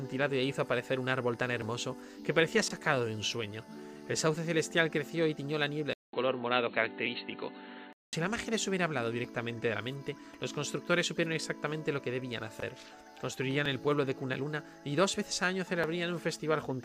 acantilado y e hizo aparecer un árbol tan hermoso que parecía sacado de un sueño. El sauce celestial creció y tiñó la niebla de su color morado característico. Como si la magia les hubiera hablado directamente de la mente, los constructores supieron exactamente lo que debían hacer. Construían el pueblo de Cunaluna y dos veces al año celebrarían un festival junto